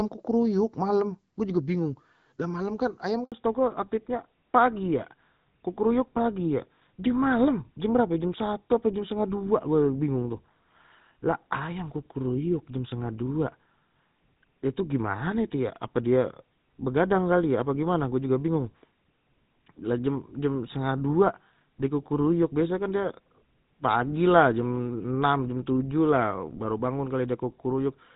kukuruyuk malam, gua juga bingung yang malam kan ayam setau gua aktifnya pagi ya, kukuruyuk pagi ya di malam jam berapa jam satu jam setengah dua gua bingung tu, lha ayam kukuruyuk jam setengah dua itu gimana itu ya apa dia begadang kali ya, apa gimana gue juga bingung lah jam jam setengah dua die kukuruyuk biasanya kan dia pagi lah, jam enam jam tujuh lah baru bangun kali dia kukuruyuk.